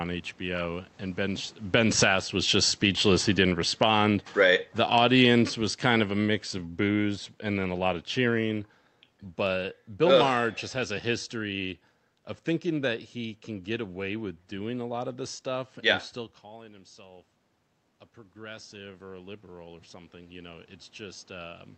on HBO, and Ben Ben Sasse was just speechless. He didn't respond. Right. The audience was kind of a mix of booze and then a lot of cheering, but Bill Ugh. Maher just has a history of thinking that he can get away with doing a lot of this stuff yeah. and still calling himself a progressive or a liberal or something. You know, it's just. Um,